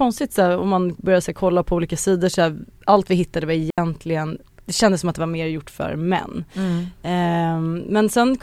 konstigt så här, om man börjar så här, kolla på olika sidor så här, allt vi hittade var egentligen det kändes som att det var mer gjort för män. Mm. Eh, men sen